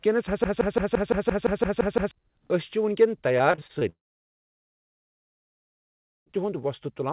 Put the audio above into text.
وُنکٮ۪س ہسا أسۍ چھ وُنۍکٮ۪ن تیار سأری تُہنٛد وۄستہٕ تُلان